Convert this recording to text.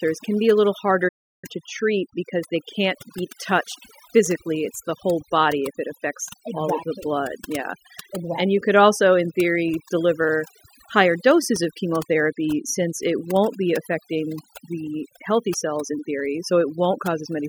can be a little harder to treat because they can't be touched physically it's the whole body if it affects exactly. all of the blood yeah exactly. and you could also in theory deliver higher doses of chemotherapy since it won't be affecting the healthy cells in theory. So it won't cause as many